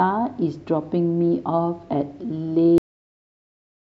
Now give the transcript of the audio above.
is dropping me off at Lei